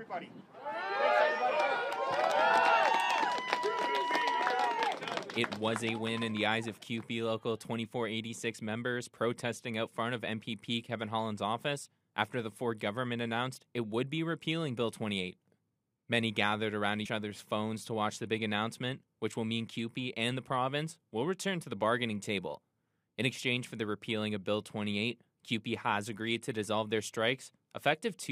everybody. Yeah. It was a win in the eyes of CUPE Local 2486 members protesting out front of MPP Kevin Holland's office after the Ford government announced it would be repealing Bill 28. Many gathered around each other's phones to watch the big announcement, which will mean CUPE and the province will return to the bargaining table. In exchange for the repealing of Bill 28, CUPE has agreed to dissolve their strikes effective